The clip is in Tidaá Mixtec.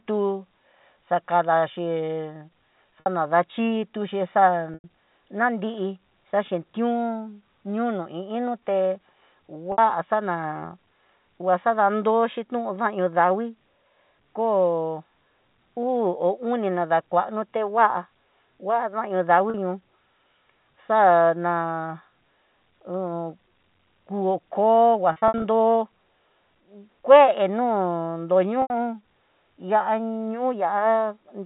akadaxhi xanaxhituxi, kexa nanrí xaxhitión ñuño i iin niuté va xana nguaxadandó xhino davii, ko uu o onina nadakua kuano te ngua nguayano davii ñoo xana hu ho kó, kuaxando kuenó no nroño ihá ñuyá